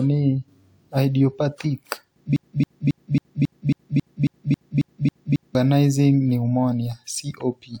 ni idiopathic organizing pneumonia (COP).